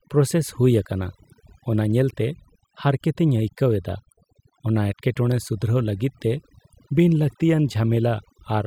process ᱦᱩᱭ ᱟᱠᱟᱱᱟ ᱚᱱᱟ ᱧᱮᱞᱛᱮ ᱦᱟᱨᱠᱮᱛᱤᱧ ᱟᱹᱭᱠᱟᱹᱣ ᱮᱫᱟ, ᱚᱱᱟ ᱮᱴᱠᱮᱴᱚᱬᱮ ᱥᱩᱫᱷᱨᱟᱹᱣ ᱞᱟᱹᱜᱤᱫᱛᱮ ᱵᱤᱱ ᱞᱟᱹᱠᱛᱤᱭᱟᱱ ᱡᱷᱟᱢᱮᱞᱟ ᱟᱨ